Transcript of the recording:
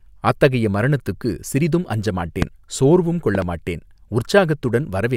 அத்தகைய மரணத்துக்கு சிறிதும் அஞ்ச மாட்டேன் சோர்வும் கொள்ள மாட்டேன் உற்சாகத்துடன்